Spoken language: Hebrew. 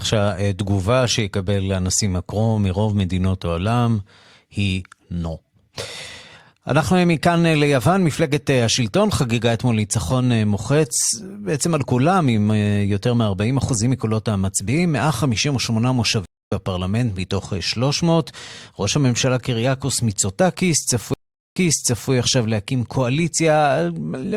שהתגובה שיקבל הנשיא מקרו מרוב מדינות העולם היא נו. No. אנחנו מכאן אה, ליוון, מפלגת אה, השלטון חגיגה אתמול ניצחון אה, מוחץ בעצם על כולם, עם יותר מ-40% מקולות המצביעים, 158 מושבים בפרלמנט מתוך 300. ראש הממשלה קריאקוס מיצוטקיס צפוי עכשיו להקים קואליציה